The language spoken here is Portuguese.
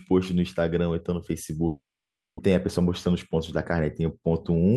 posts no Instagram ou então no Facebook tem a pessoa mostrando os pontos da carne? Aí Tem o ponto um